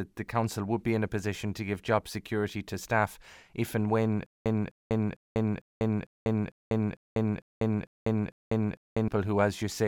that the council would be in a position to give job security to staff if and when people who, as you say,